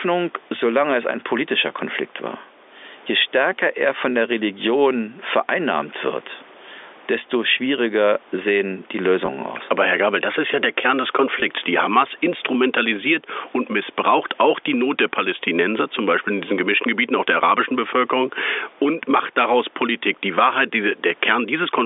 Hoffnung, solange es ein politischer Konflikt war. Je stärker er von der Religion vereinnahmt wird, desto schwieriger sehen die Lösungen aus. Aber Herr Gabel, das ist ja der Kern des Konflikts. Die Hamas instrumentalisiert und missbraucht auch die Not der Palästinenser, zum Beispiel in diesen gemischten Gebieten, auch der arabischen Bevölkerung, und macht daraus Politik. Die Wahrheit, die, der Kern dieses